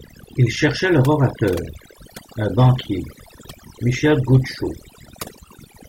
Ils cherchaient leur orateur, un banquier, Michel Goudchaux.